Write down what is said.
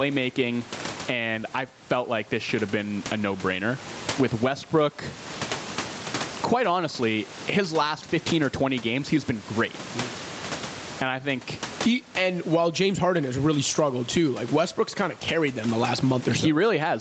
playmaking, and I felt like this should have been a no brainer. With Westbrook, quite honestly, his last 15 or 20 games, he's been great. Yes. And I think he and while James Harden has really struggled too, like Westbrook's kind of carried them the last month or so. He really has.